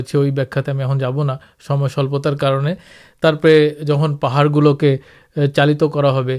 بھیا وہ پہ جن پہاڑ گلوکے چالت کر